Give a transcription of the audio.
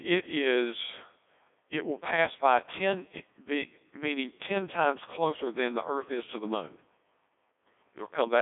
it is it will pass by 10 meaning 10 times closer than the Earth is to the moon. It'll come that